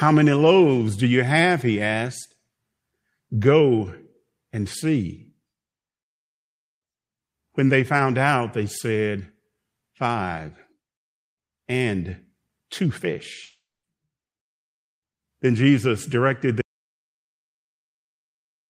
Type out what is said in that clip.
How many loaves do you have? He asked. Go and see. When they found out, they said, Five and two fish. Then Jesus directed